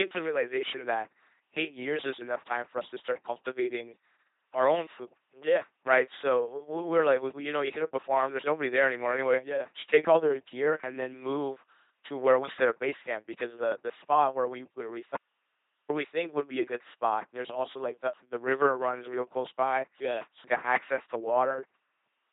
came to the realization that eight years is enough time for us to start cultivating our own food. Yeah. Right. So we're like, you know, you hit up a farm. There's nobody there anymore anyway. Yeah. Just take all their gear and then move to where we set a base camp because the the spot where we where we thought where we think would be a good spot. There's also like the the river runs real close by. Yeah. So got access to water